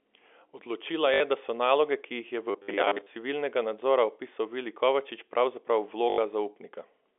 Odločila je, da so naloge, ki jih je v prijavi civilnega nadzora opisal Vili Kovačič, pravzaprav vloga zaupnika.